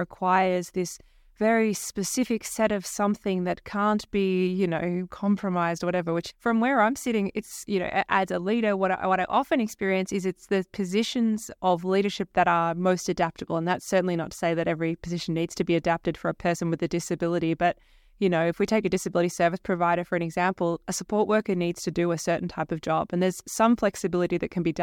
requires this very specific set of something that can't be, you know, compromised or whatever, which from where I'm sitting, it's, you know, as a leader, what I, what I often experience is it's the positions of leadership that are most adaptable. And that's certainly not to say that every position needs to be adapted for a person with a disability, but you know, if we take a disability service provider for an example, a support worker needs to do a certain type of job. And there's some flexibility that can be